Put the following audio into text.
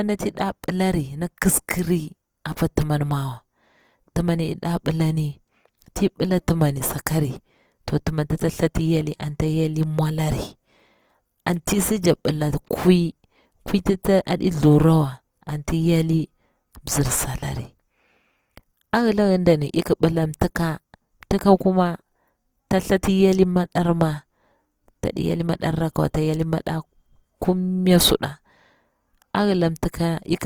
nati iyi nɗa billari na kiskiri apa tima mi mawa, tima mi iy nɗa billa ni, ti nɗa billa tima ni sakari, p tima tita thatir yali anta yali mwa lari, anti iy si jakti billati kwui, kwui ti aɗi thurawa, anti yali mzir sdari. A hila ngindani ik billa mtika mtika kuma tita thatir ydi madar ma taɗi yali maɗar rakka wa, ta ydi mada kumnya suɗa, hila mtika ik